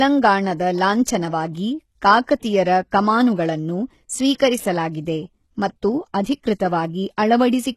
ತೆಲಂಗಾಣದ ಲಾಂಛನವಾಗಿ ಕಾಕತಿಯರ ಕಮಾನುಗಳನ್ನು ಸ್ವೀಕರಿಸಲಾಗಿದೆ ಮತ್ತು ಅಧಿಕೃತವಾಗಿ